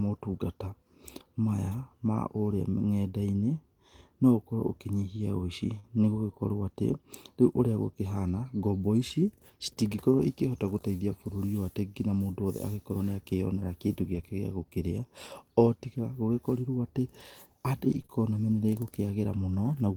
motungata maya ma kũrĩa ng'enda-inĩ no ũkorwo ũkĩnyihia ũici. Nĩgũgĩkorwo atĩ rĩu ũrĩa gũkĩhana ngombo ici itingĩkorwo ĩkĩhota gũteithia bũrũri ũyũ atĩ nginya mũndũ wothe angĩkorwo nĩakĩyonera kĩndũ gĩake gĩa gũkĩrĩa ũtiga gũgĩkorirwo atĩ ĩkonomĩ nĩrĩgũkĩagĩra mũno naguo